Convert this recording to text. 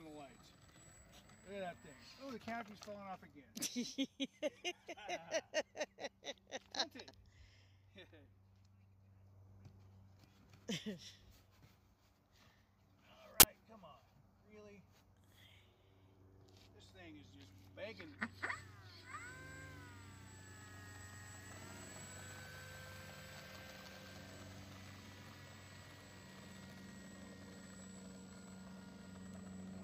the lights. Look at that thing. Oh, the canopy's falling off again. All right, come on. Really? This thing is just begging.